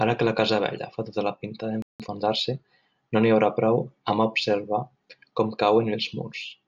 Ara que la casa vella fa tota la pinta d'enfonsar-se, no n'hi haurà prou amb observar com cauen els murs.